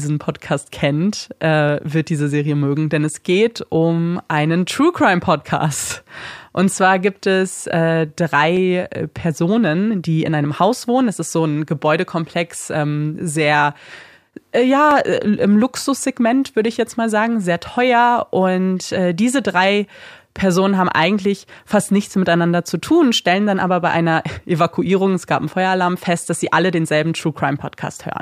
diesen Podcast kennt, äh, wird diese Serie mögen, denn es geht um einen True Crime Podcast. Und zwar gibt es äh, drei äh, Personen, die in einem Haus wohnen. Es ist so ein Gebäudekomplex, ähm, sehr äh, ja, äh, im Luxussegment würde ich jetzt mal sagen, sehr teuer. Und äh, diese drei Personen haben eigentlich fast nichts miteinander zu tun, stellen dann aber bei einer Evakuierung, es gab einen Feueralarm, fest, dass sie alle denselben True Crime Podcast hören.